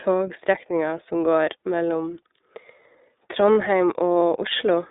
togstrekninga som går mellom Trondheim og Oslo.